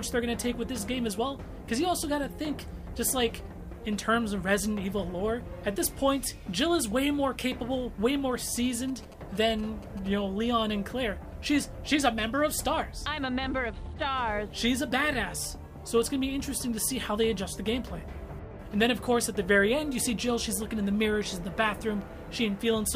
they're going to take with this game as well? Because you also got to think, just like in terms of Resident Evil lore, at this point, Jill is way more capable, way more seasoned than you know Leon and Claire. She's she's a member of Stars. I'm a member of Stars. She's a badass. So it's going to be interesting to see how they adjust the gameplay. And then of course at the very end, you see Jill. She's looking in the mirror. She's in the bathroom. She ain't feeling so